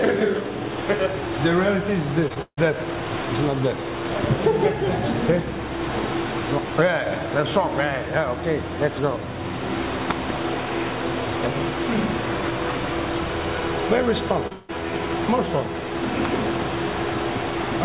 the reality is this. that? It's not that. okay. Yeah, that's strong. Yeah, yeah, okay, let's go. Where is strong. More strong.